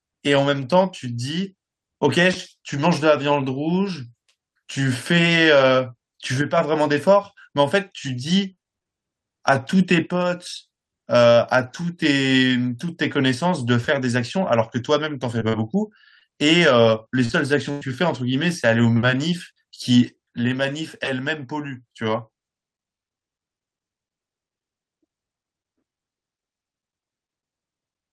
et en même temps, tu te dis, OK, je- tu manges de la viande rouge, tu fais, euh, tu fais pas vraiment d'efforts, mais en fait, tu dis à tous tes potes, euh, à tous tes, toutes tes connaissances de faire des actions alors que toi-même, t'en fais pas beaucoup. Et euh, les seules actions que tu fais, entre guillemets, c'est aller aux manifs qui, les manifs elles-mêmes polluent, tu vois.